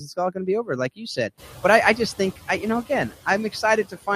it's all going to be over, like you said. But I, I just think, I you know, again, I'm excited to find